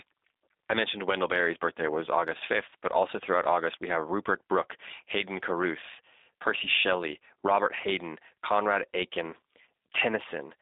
I mentioned Wendell Berry's birthday was August 5th, but also throughout August, we have Rupert Brooke, Hayden Carruth, Percy Shelley, Robert Hayden, Conrad Aiken, Tennyson,